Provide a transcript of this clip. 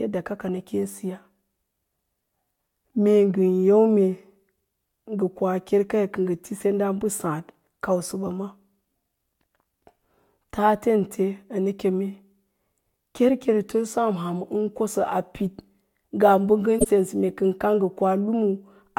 yadda kaka nə kéesəya, me ngən yau mee kə ngə koa kerkaya kə ngə ti senda a mbə sáád, kausə kaba, tatənte ənə keme ker kerto sem bəam ən kosaa a pid ngaa bə sensə kə ngə káá ngə koa lumu a